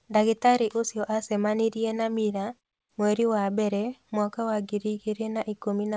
Ndagĩtarĩ ũcio acemanirie na Mila mweri wa mbere mwaka wa ngiri igĩrĩ na ikũmi na